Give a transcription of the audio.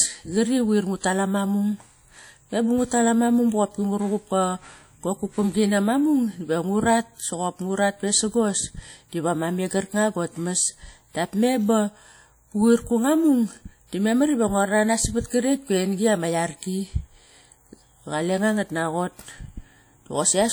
qari quir ngu tal ama mung. Me ba ngu tal ama mung ba qop ngu ruqup gua kukpom gi nama mung, ve ngurat, soqop ngu rat pesagos diva ma meng karkanga guat mas Dap me ba quir gunga mung da memar iva ngua roranas na vat karekt gueng-gi ama yarki. Qalenga ngat naqot, qosias